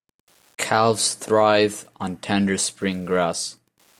Calves thrive on tender spring grass.